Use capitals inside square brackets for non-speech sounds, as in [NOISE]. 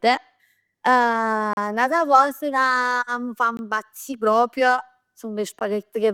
[HESITATION] N'ata cosa ca m' fa impazzì proprj, song 'e spaghett cu 'e